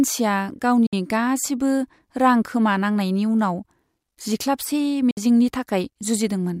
मानसिया गावनि गासिबो रां खोमानांनायनि उनाव जिख्लाबसे मिजिंनि थाखाय जुजिदोंमोन।